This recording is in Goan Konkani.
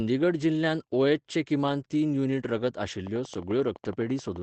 चंदीगड जिल्ल्यांत ओएच चें किमान तीन युनिट रगत आशिल्ल्यो सगळ्यो रगतपेढी सोदून काड